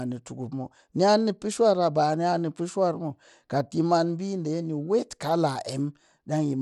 ni tukup mu'oh ni a ni pee shwar'a a ba ni'a ni pee shwar mu'oh kat yi man ɓii ɗe wet kaa la emm ɗang yi